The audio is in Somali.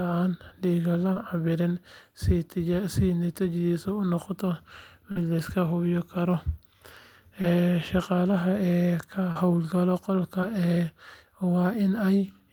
aan dhiigga laga cabbirin si natiijadu u noqoto mid la isku halleyn karo. Shaqaalaha ka howlgala qolka waa in ay